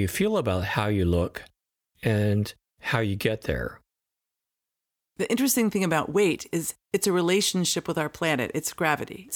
feel about how you look, and how you get there. The interesting thing about weight is it's a relationship with our planet, it's gravity, it's